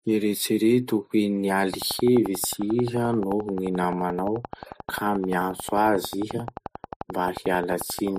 Eritsereto hoe nialy hevitsy iha noho gny namanao ka miantso azy iha mba hialatsiny